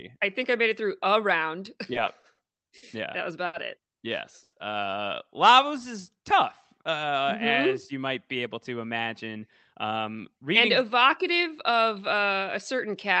I think I made it through a round. Yep. Yeah. that was about it. Yes. Uh, Lavos is tough, uh, mm-hmm. as you might be able to imagine. Um, reading... And evocative of uh, a certain